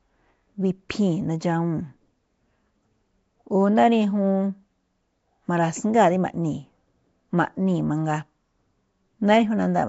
wiphii̱n nadxawuu̱n. O náá rí ñajuun, ma̱rasngáa̱ rí ma̱ꞌnii̱, ma̱ꞌnii̱ mangaa, náá rí ñajuun nandaaꞌ